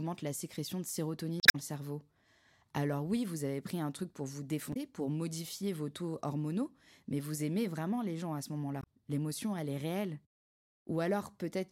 augmente la sécrétion de sérotonine le cerveau. Alors oui, vous avez pris un truc pour vous défoncer, pour modifier vos taux hormonaux, mais vous aimez vraiment les gens à ce moment-là. L'émotion, elle est réelle. Ou alors peut-être